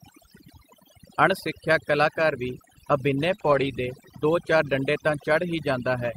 ਅਣਸਿਖਿਆ ਕਲਾਕਾਰ ਵੀ ਅਭਿਨੇ-ਪੌੜੀ ਦੇ ਦੋ ਚਾਰ ਡੰਡੇ ਤਾਂ ਚੜ੍ਹ ਹੀ ਜਾਂਦਾ ਹੈ.